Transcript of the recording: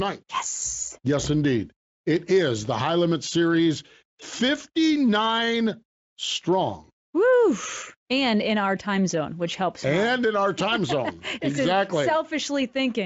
tonight. Yes. Yes, indeed. It is the High Limit Series, fifty nine strong Woo! And in our time zone, which helps. And in our time zone. exactly. Selfishly thinking.